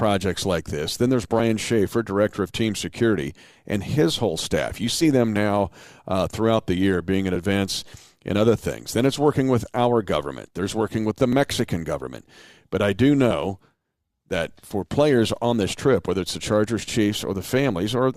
projects like this. Then there's Brian Schaefer, director of team security, and his whole staff. You see them now uh, throughout the year being in advance in other things. Then it's working with our government. There's working with the Mexican government. But I do know that for players on this trip, whether it's the Chargers, Chiefs, or the families, or,